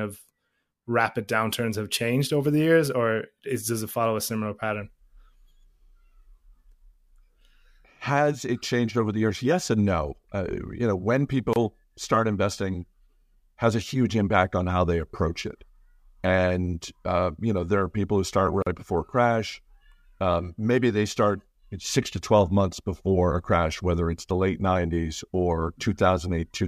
of rapid downturns have changed over the years, or is, does it follow a similar pattern? Has it changed over the years? Yes and no. Uh, you know, when people start investing, has a huge impact on how they approach it. And uh, you know, there are people who start right before a crash. Um, maybe they start six to twelve months before a crash, whether it's the late '90s or 2008,